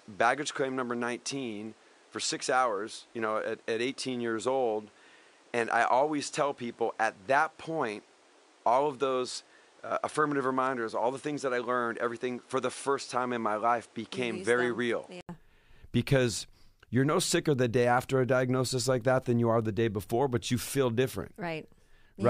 baggage claim number 19 for six hours, you know, at, at 18 years old. And I always tell people at that point, all of those uh, affirmative reminders, all the things that I learned, everything for the first time in my life became very them. real. Yeah. Because you're no sicker the day after a diagnosis like that than you are the day before, but you feel different. Right. Yeah.